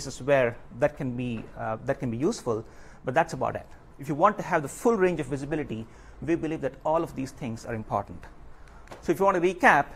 cases where that can be uh, that can be useful, but that's about it. If you want to have the full range of visibility, we believe that all of these things are important. So if you want to recap,